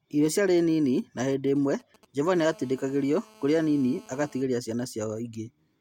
Irio ciarĩ nini na hĩndĩ ĩmwe Jovani atindĩkagĩrĩo kũrĩa nini agatigĩria ciana icio ingĩ.